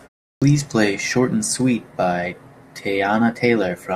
Please play Short And Sweet by Teyana Taylor from